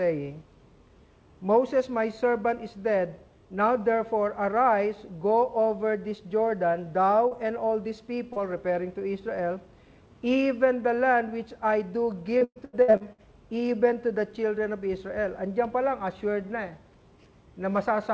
saying, Moses, my servant, is dead. Now therefore arise, go over this Jordan, thou and all these people, referring to Israel, even the land which I do give to them, even to the children of Israel. Andiyan pa lang, assured na eh, na masasakop